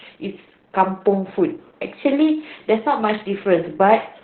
it's kampung food actually there's not much difference but